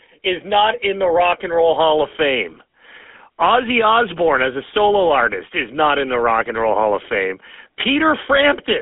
is not in the Rock and Roll Hall of Fame. Ozzy Osbourne as a solo artist is not in the Rock and Roll Hall of Fame. Peter Frampton